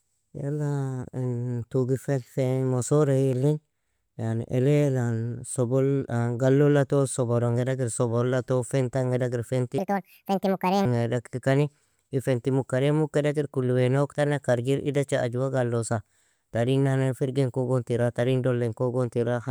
يلا in tuge ferfe mosorei lin, yani elalan sobolan galula ton soborang eda kir, sobola ton fentang eda kir, fentil ton fentin mukare eng eda kikani, in fenti mukare mukeda kir, kulu wea noug tana karrjir idacha ajwag alosa, tarinnane firgen ko gon tira, tarin dolin ko gon tira,